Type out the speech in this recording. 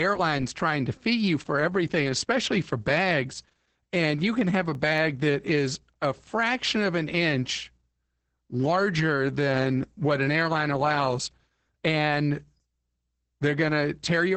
airlines trying to fee you for everything, especially for bags. And you can have a bag that is a fraction of an inch larger than what an airline allows, and they're going to tear your